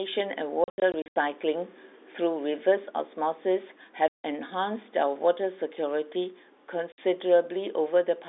and water recycling through reverse osmosis have enhanced our water security considerably over the